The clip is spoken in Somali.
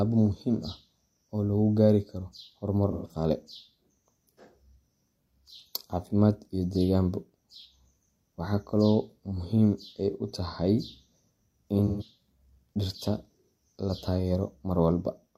muhiim ah oo lagu gaari karo horumar dhaqaale, caafimaad iyo deegaanba. Waxa kale ay muhim u taxay ini dirta la tagero mar walba.